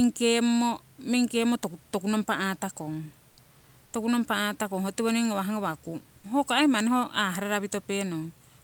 mingkeemmo, mongkeemmo toku toku nompa aatakong, toku nompa aatakong ho tiwoning ngawah ngawaku hoho ko ai manni aah rarawitopenong